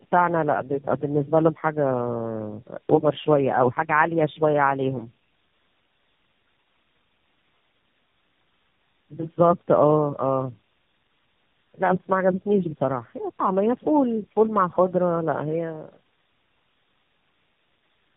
بتاعنا لا بيبقى بالنسبه لهم حاجه اوفر شويه او حاجه عاليه شويه عليهم بالظبط اه اه لا بس ما عجبتنيش بصراحه هي الطعميه فول فول مع خضره لا هي هي نكهه الطعميه المصريه